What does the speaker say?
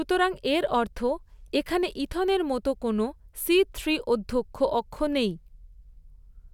সুতরাং এর অর্থ এখানে ইথনের মতো কোনও সি থ্রি অধ্যক্ষ অক্ষ নেই।